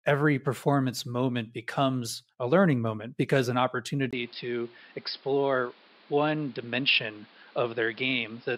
every performance moment becomes a learning moment because an opportunity to explore one dimension of their game that